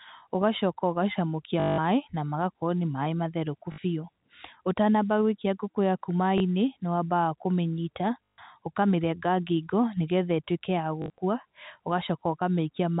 ũgacoka ũgacamũkia maĩ na magakorwo nĩ maĩ matherũku biũ, ũtanambia gũikia ngũkũ yaku maĩ-inĩ, nĩ wambaga kũmĩnyita, ũkamĩrenga ngingo, nĩgetha ĩtuĩke ya gũkua, ũgacoka ũkamĩikia